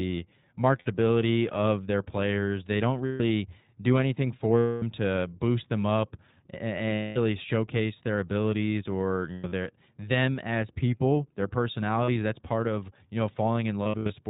The marketability of their players. They don't really do anything for to boost them up and really showcase their abilities or you know their them as people their personalities that's part of you know falling in love with the sport